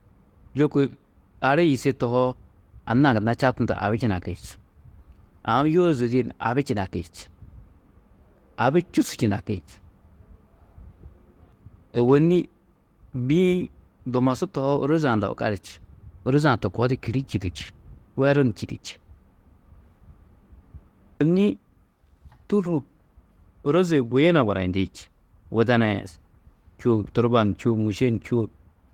lôko arii yîsie tohoo anna-ã gunna čabtundu abi činaki či, aũ yûo di zodîe abi činaki či, abi čûsu činaki či, ôwonni bî-ĩ dumosu tohoo ôroze-ã lau gali či, ôroze-ã to koo di kîri čîdú či, weru ni čîdú či. Ôwonni tûrru ôroze buyuna barayindi či, widenaa yê turbaa ni čûo, mûše ni čûo,